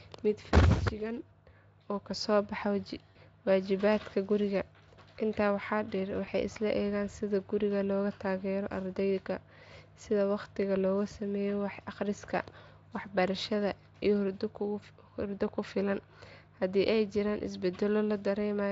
mid feejigan oo ka soo baxa waajibaadka guriga. Intaa waxaa dheer waxay isla eegaan sida guriga looga taageero ardayga, sida wakhti loogu sameeyo wax akhris, waxbarasho iyo hurdo kugu filan. Haddii ay jiraan isbeddello la dareemayo